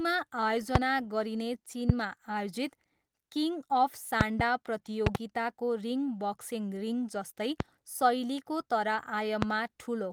आयोजना गरिने चिनमा आयोजित किङ्ग अफ सान्डा प्रतियोगिताको रिङ बक्सिङ रिङ जस्तै शैलीको तर आयाममा ठुलो